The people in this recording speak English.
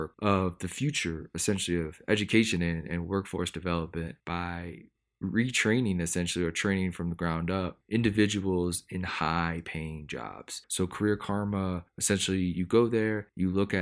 of the future, essentially, of education and, and workforce development by retraining essentially or training from the ground up individuals in high paying jobs. So career karma essentially you go there, you look